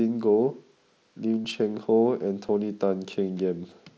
Goh Lim Cheng Hoe and Tony Tan Keng Yam